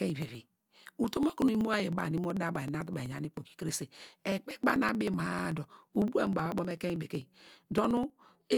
vivi utum okunu imo ayi baw nu imo dabaw nu enatu baw eyan ikpoki krese dor ekpe kubaw nu abi ma- a dor ubuam baw abo mu ekein bekeiny dor nu